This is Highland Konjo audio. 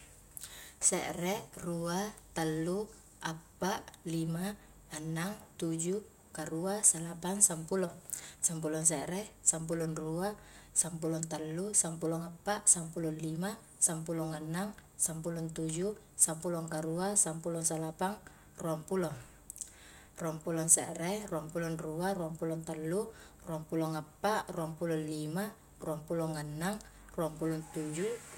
Se're, rua, tallu, appa, lima, annang, tuju, karua, salapang, samplo, sampulo se're, sampulo rua, sampulo tallu, sampulong appa, sampulo lima, sampulo ngannang, sampulo tuju, sampulo karua, sampulo salapang, ruang pulo, ruang pulo se're, ruang pulo rua, ruang pulo tallu, ruang pulo appa, ruang pulo lima, ruang pulo annang, ruang pulo tuju,